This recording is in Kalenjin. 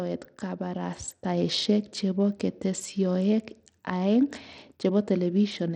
soet kabarastaeshek chebo ketesyosyek aeng chebo telebision